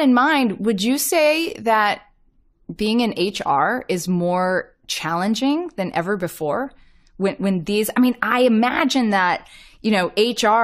in mind, would you say that being in HR is more challenging than ever before? When when these, I mean, I imagine that you know HR